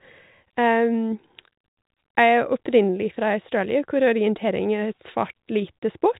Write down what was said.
Jeg er opprinnelig fra Australia, hvor orientering er et svært lite sport.